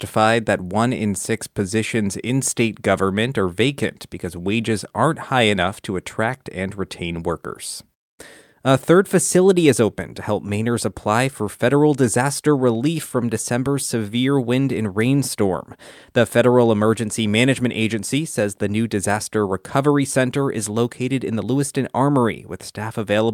testified that one in six positions in state government are vacant because wages aren't high enough to attract and retain workers. A third facility is open to help Mainers apply for federal disaster relief from December's severe wind and rainstorm. The Federal Emergency Management Agency says the new Disaster Recovery Center is located in the Lewiston Armory with staff available